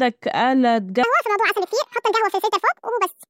عندك آلة جهوة فالموضوع أسهل بكثير، حط الجهوة في الفلتر فوج و بس.